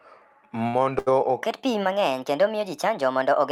mondo oket pim mang’eny kendo miyo ji chanjo mondo ogeng’